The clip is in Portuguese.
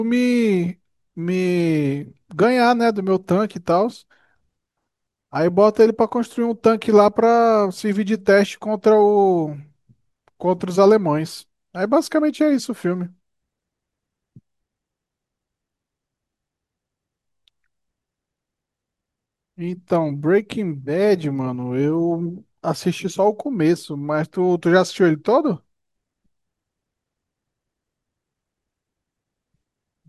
me me ganhar, né, do meu tanque e tal. Aí bota ele pra construir um tanque lá pra servir de teste contra o contra os alemães. Aí basicamente é isso o filme. Então, Breaking Bad, mano, eu assisti só o começo, mas tu, tu já assistiu ele todo?